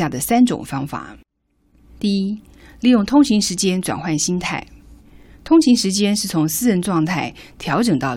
的三种方法：第一，利用通勤时间转换心态。”通勤时间是从私人状态调整到